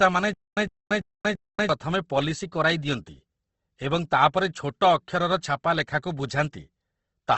ପ୍ରଥମେ ପଲିସି କରାଇଦିଅନ୍ତି, ଏବଂ ତା'ପରେ ଛୋଟ ଅକ୍ଷରର ଛାପା ଲେଖାକୁ ବୁଝାନ୍ତି,